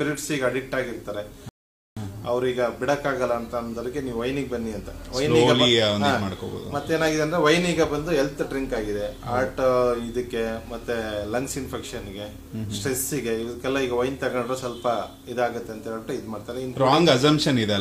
spirits ಈಗ addict ಆಗಿರ್ತಾರೆ ಅವ್ರೀಗ ಬಿಡಕ್ಕಾಗಲ್ಲ ಅಂತ ಅಂದವರಿಗೆ ನೀವು ವೈನಿಗೆ ಬನ್ನಿ ಅಂತ ವೈನಿಗೆ ಮತ್ತೇನಾಗಿದೆ ಅಂದ್ರೆ ವೈನಿಗೆ ಬಂದು ಹೆಲ್ತ್ ಡ್ರಿಂಕ್ ಆಗಿದೆ ಹಾರ್ಟ್ ಇದಕ್ಕೆ ಮತ್ತೆ ಲಂಗ್ಸ್ ಇನ್ಫೆಕ್ಷನ್ಗೆ ಗೆ ಇದಕ್ಕೆಲ್ಲ ಈಗ ವೈನ್ ತಗೊಂಡ್ರೆ ಸ್ವಲ್ಪ ಇದಾಗುತ್ತೆ ಅಂತ ಹೇಳ್ಬಿಟ್ಟು ಇದು ಮಾಡ್ತಾರೆ ರಾಂಗ್ ಇದೆ